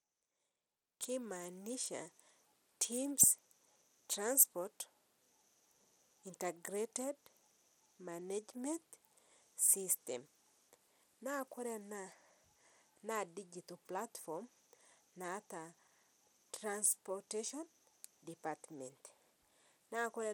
Keimanisha TIMS Transport integrated management Systems, naa kore ana naa digital platform naata transportation department naa kore